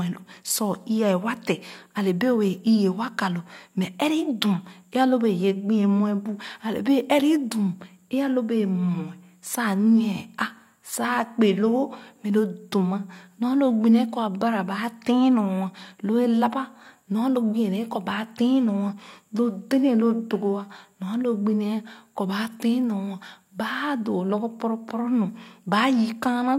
sa o u-ya wa te a le bee o wɛɛ ii-ye wa ka lo mɛ ɛrɛ o dum e a lo bee ye gbie mue bu a le bee ẹrɛ i dum e a lo bee ye gbie mue sa anya a sa a kpe loo mɛ loo dum nu a lo gbu nee kɔ a bara ba tèen nu lo e lap ba nu a lo gbu nee kɔ ba tèen nu a lo dèdèn lo dogo nu alo gbi nee kɔ ba tèn nu ba a doo lorgor poro poro nu ba yii kaana